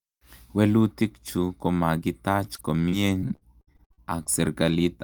Welutik chu komakitach komieny ak serkalit